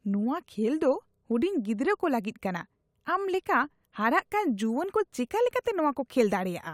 ᱱᱚᱶᱟ ᱠᱷᱮᱞ ᱫᱚ ᱦᱩᱰᱤᱧ ᱜᱤᱫᱽᱨᱟᱹ ᱠᱚ ᱞᱟᱹᱜᱤᱫ ᱠᱟᱱᱟ ᱾ ᱟᱢ ᱞᱮᱠᱟ ᱦᱟᱨᱟᱜ ᱠᱟᱱ ᱡᱩᱣᱟᱹᱱ ᱠᱚ ᱪᱮᱠᱟ ᱞᱮᱠᱟᱛᱮ ᱱᱚᱣᱟ ᱠᱚ ᱠᱷᱮᱞ ᱫᱟᱲᱮᱭᱟᱜᱼᱟ